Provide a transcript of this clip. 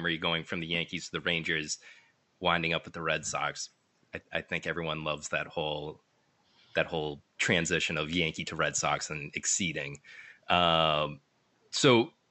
going from the Yankees to the Rangers, winding up with the Red Sox. I, I think everyone loves that whole that whole transition of Yankee to Red Sox and exceeding. Um, so